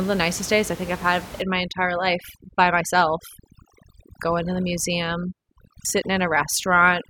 of the nicest days I think I've had in my entire life by myself. Going to the museum, sitting in a restaurant,